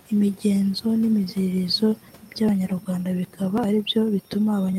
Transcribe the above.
imigenzo n’imiziririzo by’Abanyarwanda bikaba aribyo bituma